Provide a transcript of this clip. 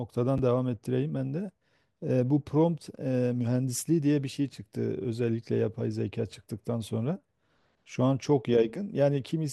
noktadan devam ettireyim ben de. E, bu prompt e, mühendisliği diye bir şey çıktı. Özellikle yapay zeka çıktıktan sonra. Şu an çok yaygın. Yani kimisi